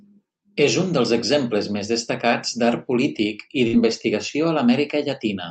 És un dels exemples més destacats d’art polític i d’investigació a l’Amèrica Llatina.